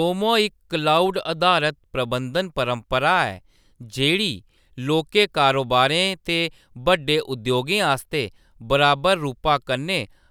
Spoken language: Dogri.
डोमो इक क्लाउड-अधारत प्रबंधन परपंरा ऐ जेह्‌‌ड़ी लौह्‌‌‌के कारोबारें ते बड्डे उद्योगें आस्तै बराबर रूपा कन्नै